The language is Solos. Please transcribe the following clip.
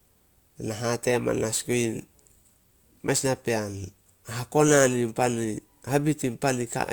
be na hate manas guin mes napean, habit in pan ka